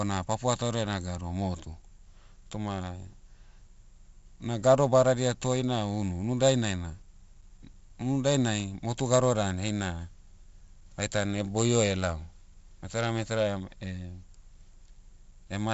bona papua taudia ena gado motu. Toma, na gado badadia toi na unu. Unu dainai na- unu dainai, motu gado dan heina, vaitan boio laom. Metara metara, em- eh-